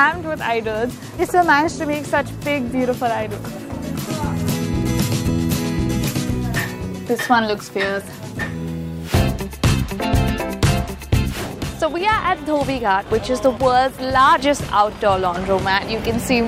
with idols, they still manage to make such big, beautiful idols. This one looks fierce. So we are at Dhobi Ghat, which is the world's largest outdoor laundromat. You can see